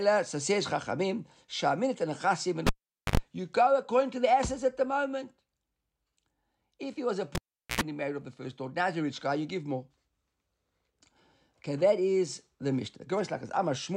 Ella You go according to the assets at the moment. If he was a poor when he married up the first daughter, now he's a rich guy, you give more. Okay, that is the Mishnah. The Gemara like I'm a